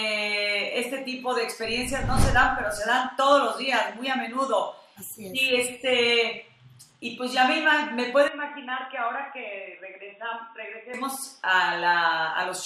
que este tipo de experiencias no se dan, pero se dan todos los días, muy a menudo. Y este... Y pues ya me, puedo imaginar que ahora que regresa, regresemos a los